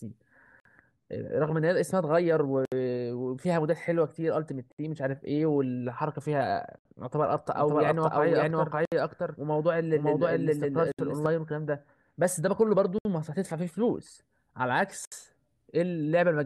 سي رغم ان هي اسمها اتغير و- وفيها مودات حلوه كتير التيمت تيم مش عارف ايه والحركه فيها يعتبر ابطا او يعني واقعيه اكتر وموضوع ال ال ال الاستقرار في الاونلاين والكلام ده بس ده كله برضه ما هتدفع فيه فلوس على عكس اللعبه